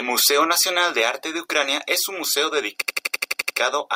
Museo Nacional de Arte de Ucrania es un museo dedicado